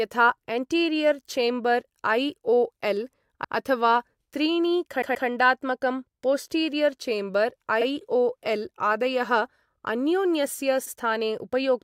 यथा anterior chamber IOL. अथवा त्रीणि खण्डात्मकं पोस्टीरीयर् चेम्बर् ऐ.ओ.एल्. आदयः अन्योन्यस्य स्थाने उपयोक्तुं